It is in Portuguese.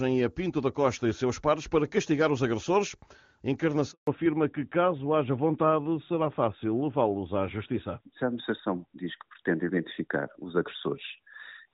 a Pinto da Costa e seus pares para castigar os agressores. Encarnação afirma que, caso haja vontade, será fácil levá-los à justiça. Se a administração diz que pretende identificar os agressores,